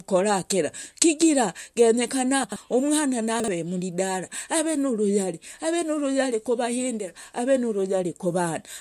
kijira genyekana umwana nave mwidara ave nuruyari ave nuruyari kuvahindira ave nuruyari kuvana,